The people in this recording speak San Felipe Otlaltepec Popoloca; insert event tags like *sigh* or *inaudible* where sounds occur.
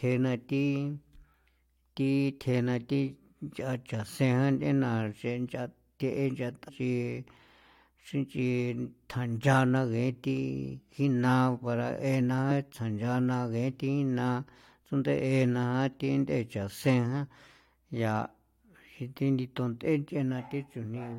thjeena thi thi tjeena thi nch'a chaseen nch'ena nche nch'a te'e nch'a nt'a xrinnch'i xrinch'i thjanchaa' na ngee thi jina oara bee naa tsja nchaana ngee thi naa sunde'e naa thi nthee chaseen yaa jii thi the thund'e nthia thi chujni *noise*